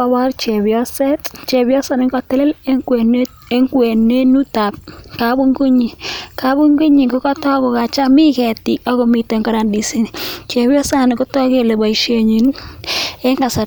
kokeipor chepyoset, chepyosani anyuun kokatelel anyun eng kwenetab kapunguinyin, kapuingunyin kokacham, mi keetik ako miten kora ndisinik. Chepyosani kotoku kele boisienyin eng kasarta